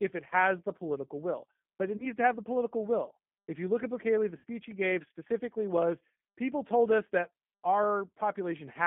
if it has the political will but it needs to have the political will if you look at Bukele, the speech he gave specifically was people told us that our population had